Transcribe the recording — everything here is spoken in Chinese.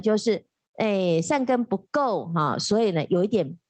就是哎善根不够哈，所以呢有一点